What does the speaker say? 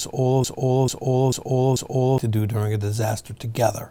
all of to do during a disaster together.